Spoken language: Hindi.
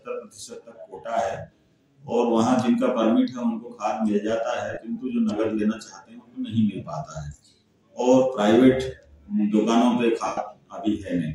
प्रतिशत तक कोटा है और वहाँ जिनका परमिट है उनको खाद मिल जाता है किंतु जो नगद लेना चाहते हैं उनको नहीं मिल पाता है और प्राइवेट दुकानों पे खाद अभी है नहीं